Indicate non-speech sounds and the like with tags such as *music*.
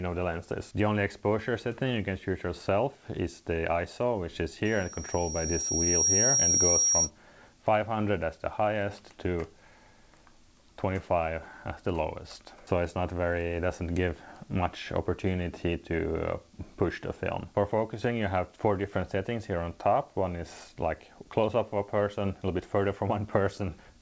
of the lens is. The only exposure setting you can choose yourself is the ISO, which is here and controlled by this wheel here, and goes from 500 as the highest to 25 as the lowest. So it's not very, it doesn't give much opportunity to uh, push the film. For focusing you have four different settings here on top. One is like close up of a person, a little bit further from *laughs* one person,